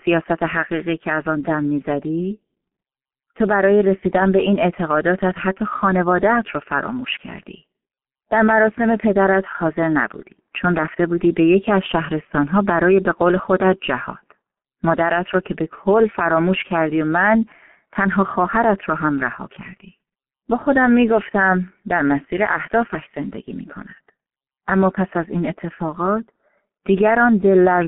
سیاست حقیقی که از آن دم زدی؟ تو برای رسیدن به این اعتقاداتت حتی خانوادهت را فراموش کردی. در مراسم پدرت حاضر نبودی چون رفته بودی به یکی از شهرستانها برای به قول خودت جهاد. مادرت را که به کل فراموش کردی و من تنها خواهرت را هم رها کردی. با خودم میگفتم در مسیر اهدافش زندگی می کند. اما پس از این اتفاقات دیگران دل لرزه